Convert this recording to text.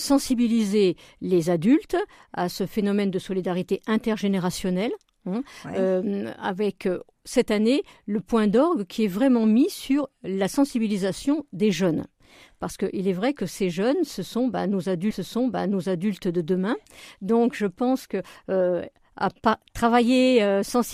sensibiliser les adultes à ce phénomène de solidarité intergénérationnelle, hein, euh, avec euh, cette année le point d'orgue qui est vraiment mis sur la sensibilisation des jeunes. Parce qu'il est vrai que ces jeunes, ce sont bah, nos adultes de demain. Donc je pense que à travailler,